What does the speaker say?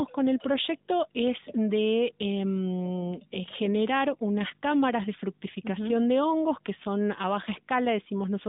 con el proyecto es de em, eh, generar unas cámaras de fructificación de hongos que son a baja escala, decimos nosotros,